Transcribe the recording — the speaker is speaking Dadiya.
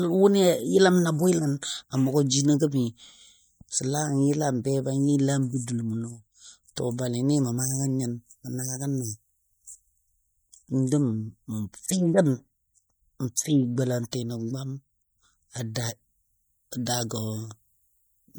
wʊnɨ a yəlam na bwɨlan a mʊgo jinɔ gəmi səla n yəla be ba yɨlan bou dul mʊnɔ to balɨ nɨ mə maa gən nyin? Mə naa gən naa, n dəng n fɨ gən, n fɨ golantɨnɔ gwam a daa a daagɔ